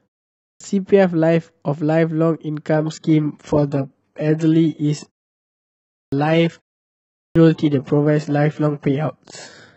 C P F Life of Lifelong Income Scheme for the Elderly is life annuity that provides lifelong payouts